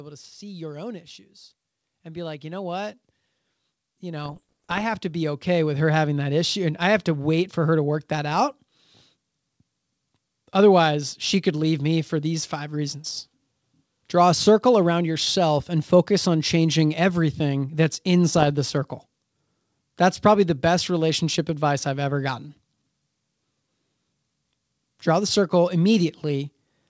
able to see your own issues and be like, you know what? You know, I have to be okay with her having that issue and I have to wait for her to work that out. Otherwise, she could leave me for these five reasons. Draw a circle around yourself and focus on changing everything that's inside the circle. That's probably the best relationship advice I've ever gotten. Draw the circle immediately